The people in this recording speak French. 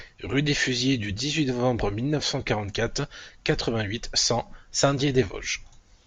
Rue des Fusillés du dix-huit Novembre mille neuf cent quarante-quatre, quatre-vingt-huit, cent Saint-Dié-des-Vosges